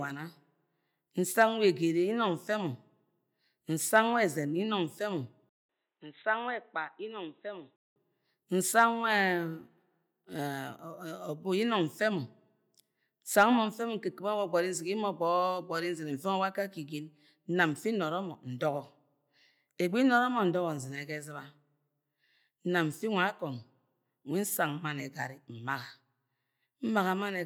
ewana nsang wẹ egere nung mfẹ mọ nsanv we ẹzen yẹ nunh mfi mọ nsang wẹ ekpa yẹ nung mfe mọ nsang we e-e-e o-o-e obu yẹ nung mfe mi nsang mọ mfe nkɨkɨme gbọgbọri nzigi mo gbọgbọri nzine mfẹ mọ akake igen nam mfu novo mo ndogo egbe noro ndogo nzine ga ẹziba nam mfi nwa akung nwa nwj nsang ma-ne gari mbaga mba-ga mann nẹ